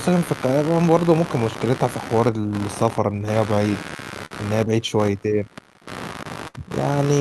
ساكن في القاهرة برضه ممكن مشكلتها في حوار السفر ان هي بعيد ان هي بعيد شويتين يعني